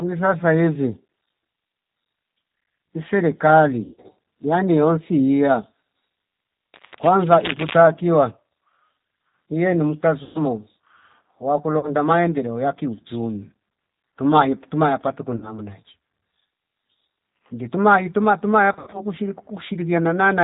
Kuliza saivi iserekali yani yonsi iya kwanza ikutakiwa iye ni mutazamo wakulonda maendeleo ya kiuchumi tumaip tuma yapatu kuna munachi ngituma ituma tuma yapatu kukushiru kukushirikiana na- na